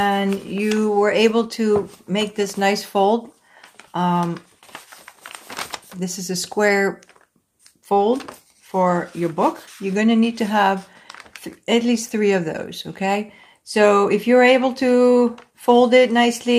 and you were able to make this nice fold, um, this is a square fold for your book. You're going to need to have at least three of those, okay? So if you're able to fold it nicely